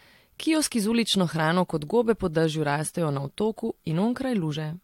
Kioski z ulično hrano kot gobe po dežju rastejo na Otoku in onkraj luže.